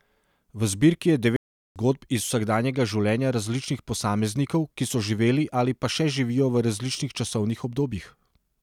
V zbirki je zgodb iz vsakdanjega življenja različnih posameznikov, ki so živeli ali pa še živijo v različnih časovnih obdobjih.